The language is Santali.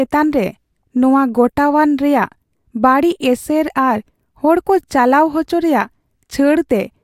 ᱪᱮᱛᱟᱱ ᱨᱮ ᱱᱚᱶᱟ ᱜᱚᱴᱟᱣᱟᱱ ᱨᱮᱭᱟᱜ ᱵᱟᱹᱲᱤᱡ ᱮᱥᱮᱨ ᱟᱨ ᱦᱚᱲ ᱠᱚ ᱪᱟᱞᱟᱣ ᱦᱚᱪᱚ ᱨᱮᱭᱟᱜ ᱪᱷᱟᱹᱲ ᱛᱮ